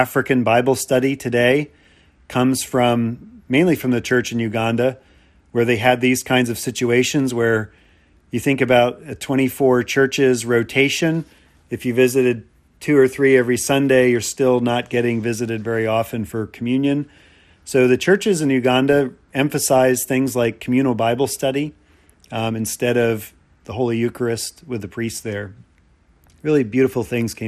African Bible study today comes from mainly from the church in Uganda, where they had these kinds of situations where you think about a 24 churches rotation if you visited two or three every Sunday, you're still not getting visited very often for communion. So the churches in Uganda emphasize things like communal Bible study um, instead of the Holy Eucharist with the priest there. Really beautiful things came